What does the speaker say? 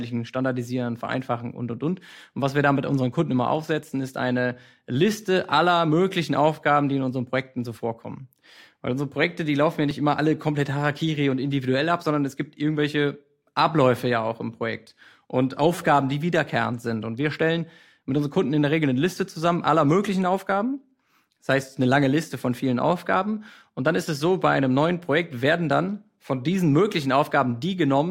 standardisieren, vereinfachen und, und, und. Und was wir da mit unseren Kunden immer aufsetzen, ist eine Liste aller möglichen Aufgaben, die in unseren Projekten so vorkommen. Weil unsere Projekte, die laufen ja nicht immer alle komplett harakiri und individuell ab, sondern es gibt irgendwelche Abläufe ja auch im Projekt und Aufgaben, die wiederkehrend sind. Und wir stellen mit unseren Kunden in der Regel eine Liste zusammen aller möglichen Aufgaben das heißt, eine lange Liste von vielen Aufgaben. Und dann ist es so, bei einem neuen Projekt werden dann von diesen möglichen Aufgaben die genommen,